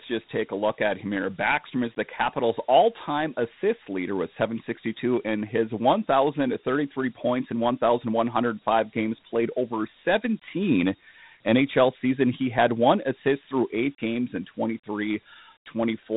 just take a look at him here. Backstrom is the Capitals' all time assist leader with 762 and his 1,033 points in 1,105 games played over 17 NHL season. He had one assist through eight games and 23 24.